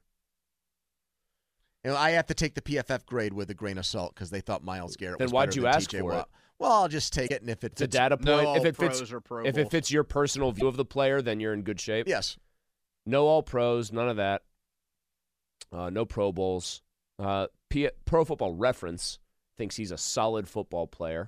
You know, I have to take the PFF grade with a grain of salt because they thought Myles Garrett. Then was why'd you ask TJ for Watt. it? Well, I'll just take it, and if it it's fits, a data point, no if it fits, if it fits your personal view of the player, then you're in good shape. Yes. No all pros, none of that. Uh, no Pro Bowls. Uh, P- Pro Football Reference thinks he's a solid football player.